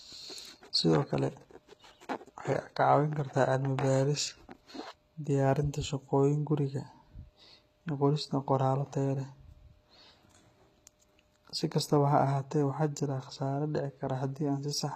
Sidoo kale, waxay ka caawin kartaa cilmi-baaris, diyaarinta shaqooyinka guriga iyo qorista qoraallo tayo leh. Si kastaba ha ahaatee, waxaa jira khasaare dhici kara haddii aan si sax